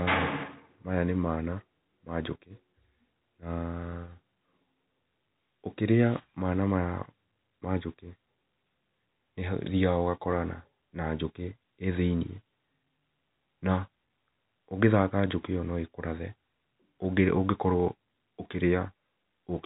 haha, mayha nĩ mana ma njũkĩ, na, ũkĩrĩa mana maya ma njũkĩ, nĩhathiaga ũgakorana na njũkĩ, ĩ thĩ-inĩ na, ũngĩthaka njũkĩ ĩyo noĩkũrathe ũngĩ ũngĩkorwo ũkĩrĩa ũkĩ